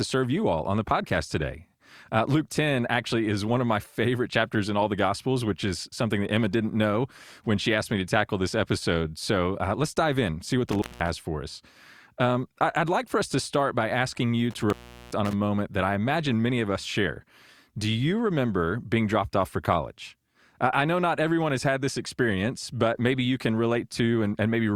to serve you all on the podcast today. Uh, Luke 10 actually is one of my favorite chapters in all the Gospels, which is something that Emma didn't know when she asked me to tackle this episode. So uh, let's dive in, see what the has for us. Um, I- I'd like for us to start by asking you moment that I imagine many of us share. Do you remember being dropped off for college? I know not everyone has had this experience, but maybe you can relate to and, and maybe